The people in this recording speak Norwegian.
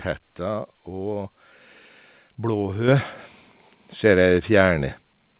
Svarthetta og Blåhø ser jeg i det fjerne